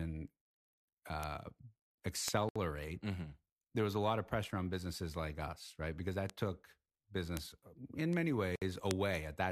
uh, accelerate, mm-hmm. there was a lot of pressure on businesses like us, right? Because that took business uh, in many ways away at that